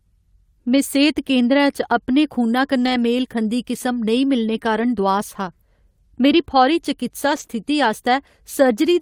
में सेह्त केंदरै च अपने खूनै कन्नै मेल खंदी किसम नेईं मिलने कारण दुआस हा। मेरी फौरी चकित्सा स्थिति आस्तै सर्जरी